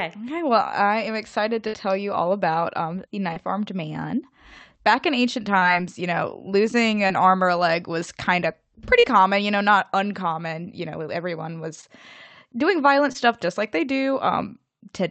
Okay. Well, I am excited to tell you all about um, the knife-armed man. Back in ancient times, you know, losing an arm or a leg was kind of pretty common. You know, not uncommon. You know, everyone was doing violent stuff just like they do. Um,